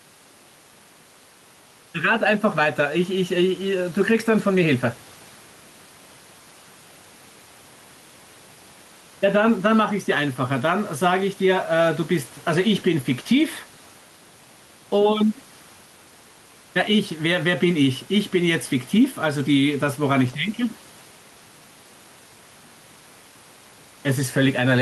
Rat einfach weiter. Ich, ich, ich, du kriegst dann von mir Hilfe. Ja, dann, dann mache ich es dir einfacher. Dann sage ich dir, äh, du bist, also ich bin fiktiv. und Ja, ich, wer, wer bin ich? Ich bin jetzt fiktiv, also die, das, woran ich denke. Es ist völlig einerlei.